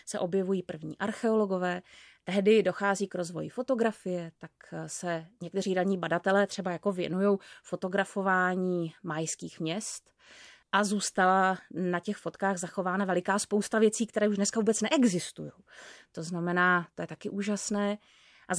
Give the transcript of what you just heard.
se objevují první archeologové, tehdy dochází k rozvoji fotografie, tak se někteří ranní badatelé třeba jako věnují fotografování majských měst, a zůstala na těch fotkách zachována veliká spousta věcí, které už dneska vůbec neexistují. To znamená, to je taky úžasné. A